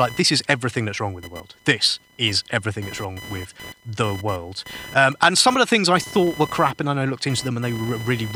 like, this is everything that's wrong with the world. This is everything that's wrong with the world. Um, and some of the things I thought were crap, and I looked into them and they were really,